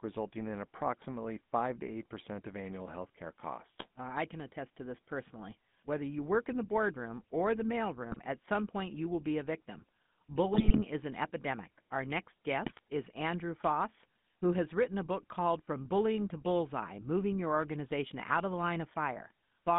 resulting in approximately 5 to 8 percent of annual healthcare costs. Uh, I can attest to this personally. Whether you work in the boardroom or the mailroom, at some point you will be a victim. Bullying is an epidemic. Our next guest is Andrew Faas, who has written a book called From Bullying to Bullseye Moving Your Organization Out of the Line of Fire.